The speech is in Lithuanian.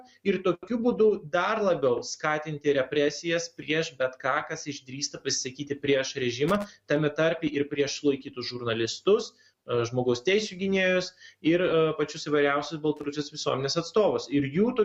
ir tokiu būdu dar labiau skatinti represijas prieš bet ką, kas išdrįsta pasisakyti prieš režimą, tame tarp ir prieš laikytus žurnalistus, uh, E, žmogaus teisų gynėjus ir e, pačius įvairiausius Baltarusijos visuomenės atstovus. Ir jų